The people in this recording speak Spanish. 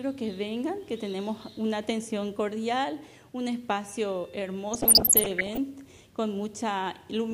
libro, que vengan, que tenemos una atención cordial, un espacio hermoso, como ustedes ven, con mucha